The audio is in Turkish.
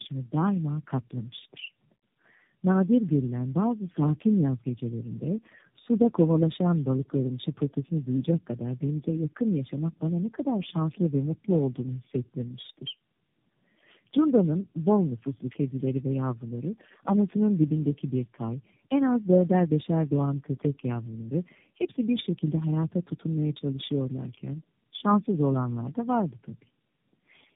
enerjimi daima katlamıştır. Nadir görülen bazı sakin yaz gecelerinde suda kovalaşan balıkların şıpırtısını duyacak kadar denize yakın yaşamak bana ne kadar şanslı ve mutlu olduğumu hissettirmiştir. Cunda'nın bol nüfuslu kedileri ve yavruları, anasının dibindeki bir tay, en az dörder beşer doğan köpek yavruları hepsi bir şekilde hayata tutunmaya çalışıyorlarken şanssız olanlar da vardı tabii.